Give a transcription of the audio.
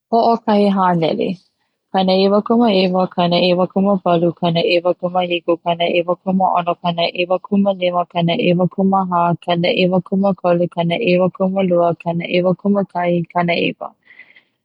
Ho'okahi haneli, kanaiwa kumaiwa, kanaiwa kumawalu, kanaiwa kumakihu, kanaiwa kuma'ono, kanaiwa kumalima, kanaiwa kumaha, kanaiwa kumakolu, kanaiwa kumalua, kanaiwa kumakahi kanaiwa,